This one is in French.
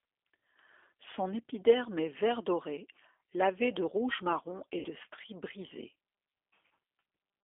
Son épiderme est vert-doré, lavé de rouge-marron et de stries brisées.